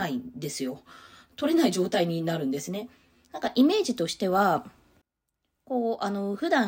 いんですよ。取れない状態になるんですね。なんかイメージとしては、こう、あの、普段